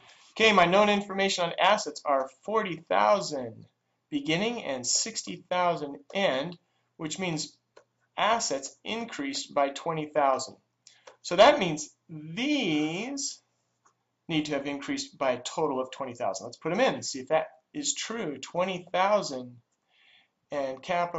Okay, my known information on assets are 40,000 beginning and 60,000 end which means assets increased by 20,000. So that means these need to have increased by a total of 20,000. Let's put them in and see if that is true. 20,000 and capital